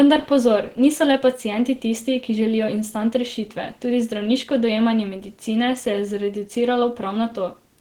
Vendar pozor, niso le pacienti tisti, ki želijo instant rešitve, tudi zdravniško dojemanje medicine se je zreduciralo prav na to!